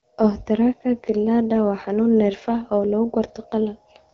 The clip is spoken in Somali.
Ohtaharaka ciladha waa xanuun neerfaha ah oo lagu garto qalal.